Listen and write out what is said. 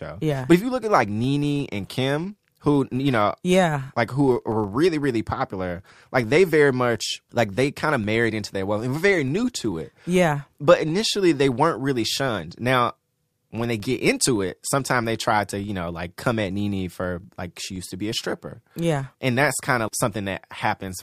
show. Yeah. But if you look at like Nene and Kim, who you know yeah like who were really really popular like they very much like they kind of married into their well and were very new to it yeah but initially they weren't really shunned now when they get into it, sometimes they try to, you know, like come at Nene for like she used to be a stripper. Yeah. And that's kind of something that happens